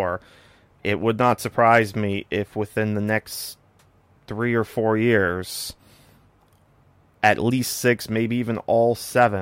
it would not surprise me if within the next three or four years, at least six, maybe even all seven